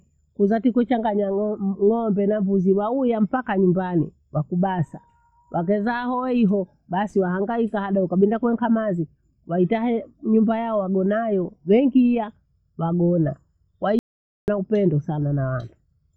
kuzati kuchanganya wo- ng'o- ng'ombe na mbuzi wahuya mpaka nyumbani wakubasa. Wakeza hohiho basi wahangaika hada ukabunda kuweka madhi, wahitahe nyumba ya wagonayo wengia wagona. Kwahiyo wanaupendo sana naa.